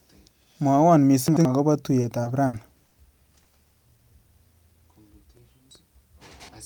Mwawa missing akobo tuiyetab rani.